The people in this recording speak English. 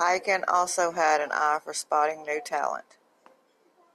Hiken also had an eye for spotting new talent.